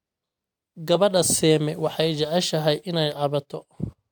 Gabadha Seme waxay jeceshahay inay cabato